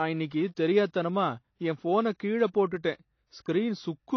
நான் இன்னிக்கு தெரியாத்தனமா என் ஃபோன கீழ போட்டுட்டேன், ஸ்கிரீன் சுக்கு